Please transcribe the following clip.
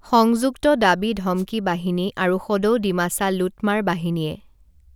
সংযুক্ত দাবী ধমকি বাহিনী আৰু সদৌ ডিমাছা লুটমাৰ বাহিনীয়ে